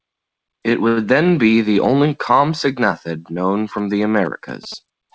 It would then be the only compsognathid known from the Americas.